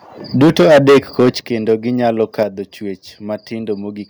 Duto adek koch kendo ginyalo kadho chuech matindo mogik